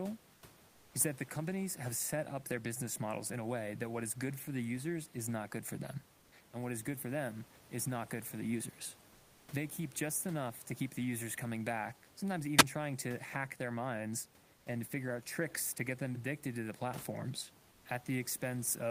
is that the companies have set up their business models in a way that what is good for the users is not good for them. And what is good for them is not good for the users. They keep just enough to keep the users coming back, sometimes even trying to hack their minds and figure out tricks to get them addicted to the platforms at the expense of